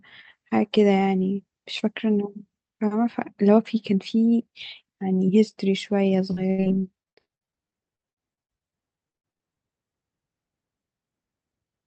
حاجة كده يعني مش فاكرة انه فاهمة ف... اللي هو في كان في يعني هيستوري شوية صغيرين